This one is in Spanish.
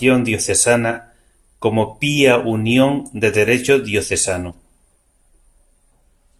diocesana como pía unión de derecho diocesano.